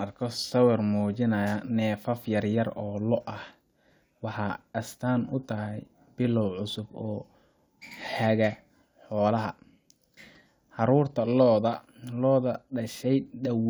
Arko Sawir Mujinaya Nefaaf Yaryar Oo Lo' Ah Wxa Astan Uu Tahay Bilow Cusub Oo Haga Xolaha Carurta lo'da Loda Dhashay